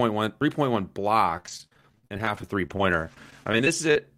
3.1 blocks, and half a three pointer. I mean, this is it.